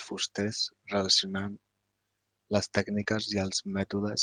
fusters relacionant les tècniques i els mètodes